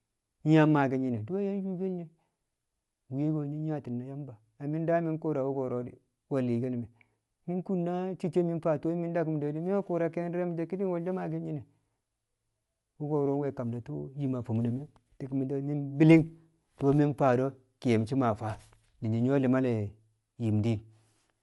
nyi̱ maaki̱n nyine̱ di̱ we̱ yang yuukel ye̱? mwi̱ye̱ ko̱ nyi̱ yaati̱n na Yamba, na mi̱ daa mi̱ ku̱u̱ra wo̱ro̱ we̱ li̱i̱ke̱l me̱, mi̱ kun na cicco mi̱ faa tu̱u̱ mi̱ daku̱m de̱ di̱, mu̱ ku̱u̱ra ke̱e̱shi̱ di̱re̱ mu̱ so̱ wolsho maaki̱n nyine̱, wu̱ ko̱ro̱ nwe̱ kam tu̱u̱ yim a fi̱m ne̱ me̱ ti̱ng mi̱ so̱ mi̱ bi̱li̱ng tu̱u̱ mi̱ faa do̱ kayu̱m faa di̱ nyi̱ nyu̱wo̱ li̱ma yim din